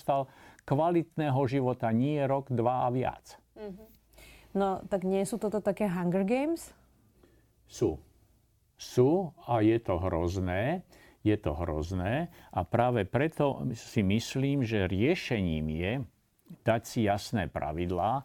dostal kvalitného života nie rok, dva a viac. Mm-hmm. No tak nie sú toto také Hunger Games? Sú. Sú a je to hrozné. Je to hrozné a práve preto si myslím, že riešením je dať si jasné pravidlá